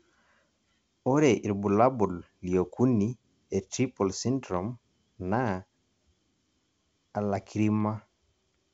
ore irbulabol liokuni Atriple syndrome naa alacrima